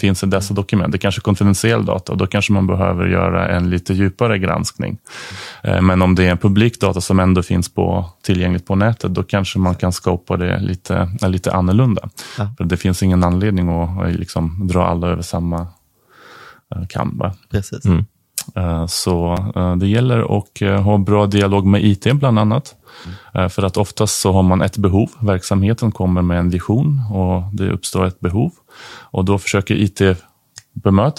finns i dessa dokument. Det kanske är konfidentiell data och då kanske man behöver göra en lite djupare granskning. Eh, men om det är en publik data som ändå finns på, tillgängligt på nätet, då kanske man kan skapa det lite, lite annorlunda. Ja. För det finns ingen anledning att eh, liksom dra alla över samma eh, kam. Precis. Mm. Eh, så eh, det gäller att eh, ha bra dialog med IT bland annat. Mm. För att oftast så har man ett behov. Verksamheten kommer med en vision och det uppstår ett behov. Och då försöker IT bemöta